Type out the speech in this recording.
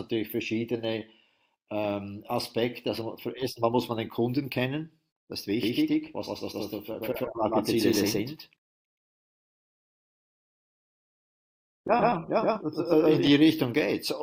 natürlich verschiedene ähm, Aspekte. Also für- erstmal muss man den Kunden kennen. Das ist wichtig, was, was da für für Anlageziele sind. Ja, ja, das, äh, in die Richtung geht's.